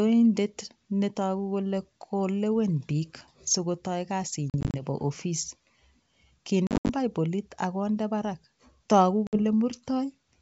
kandoindet netogu kole kolewen biik sikotoi kazinyi nebo office, kinam baipolit ak konde barak togu kole murtoi